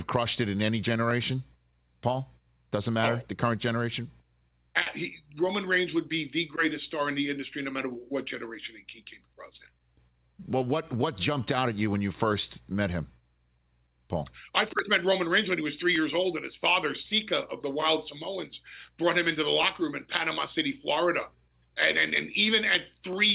crushed it in any generation. Paul, doesn't matter oh. the current generation. Uh, he, Roman Reigns would be the greatest star in the industry, no matter what generation he came across in. Well, what what jumped out at you when you first met him, Paul? I first met Roman Reigns when he was three years old, and his father, Sika of the Wild Samoans, brought him into the locker room in Panama City, Florida. And, and, and even at three